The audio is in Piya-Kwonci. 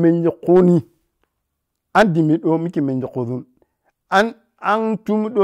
mengi khuni, a’n dimmi do mikke mengi khuzun a’n-a’n tummi di